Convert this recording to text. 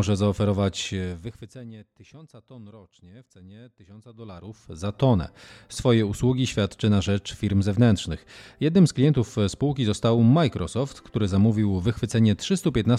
może zaoferować e, wychwycenie 1000 ton rocznie w cenie 1000 dolarów za tonę. Swoje usługi świadczy na rzecz firm zewnętrznych. Jednym z klientów spółki został Microsoft, który zamówił wychwycenie 315